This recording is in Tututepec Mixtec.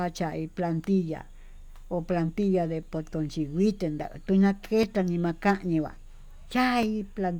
chai plantilla, ho plantilla nde poko chinkuite nda'a kuña'a ketuu tañimakañi nguá ya'í plantilla